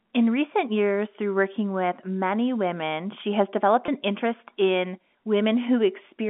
In recent years, through working with many women, she has developed an interest in women who experience